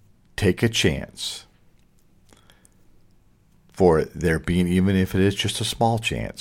take a chance for there being, even if it is just a small chance,